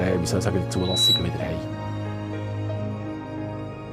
äh, wie soll ich sagen, die Zulassungen wieder haben.